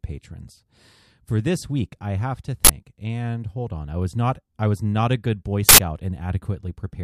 patrons. For this week, I have to thank and hold on, I was not I was not a good boy scout and adequately prepared